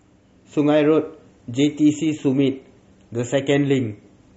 Sungei Road J T C Summit The Second Link